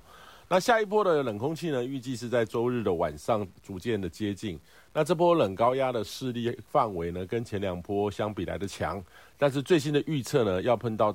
那下一波的冷空气呢，预计是在周日的晚上逐渐的接近。那这波冷高压的势力范围呢，跟前两波相比来的强，但是最新的预测呢，要碰到